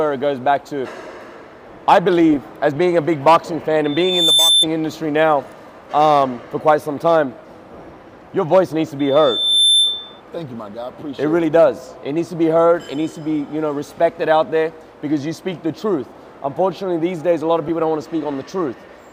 where it goes back to I believe, as being a big boxing fan and being in the boxing industry now, um, for quite some time, your voice needs to be heard. Thank you, my guy. I appreciate it. Really it really does. It needs to be heard. It needs to be, you know, respected out there because you speak the truth. Unfortunately, these days, a lot of people don't want to speak on the truth.